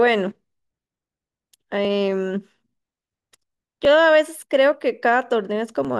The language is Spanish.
bueno, em, yo a veces creo que cada torneo es como